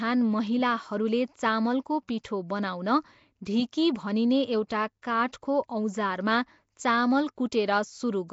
बिहान महिलाहरूले चामलको पिठो बनाउन ढिकी भनिने एउटा काठको औजारमा चामल कुटेर सुरु